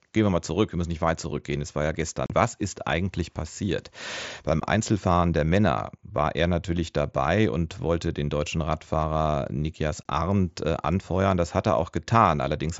gehen wir mal zurück, wir müssen nicht weit zurückgehen. Es war ja gestern. Was ist eigentlich passiert? Beim Einzelfahren der Männer war er natürlich dabei und wollte den deutschen Radfahrer Nikias Arndt äh, anfeuern. Das hat er auch getan. Allerdings